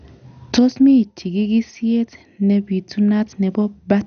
Tos mi chikikisiet nepitunat nebo Bartter